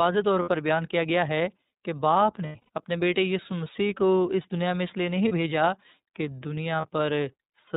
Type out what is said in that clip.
واضح طور پر بیان کیا گیا ہے کہ باپ نے اپنے بیٹے یسو مسیح کو اس دنیا میں اس لیے نہیں بھیجا کہ دنیا پر